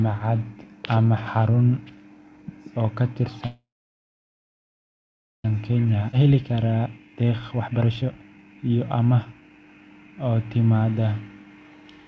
jaamacad ama xarun TVET oo ka tirsan Kenya heli karaa deeq waxbarasho iyo amaah oo ka timaadda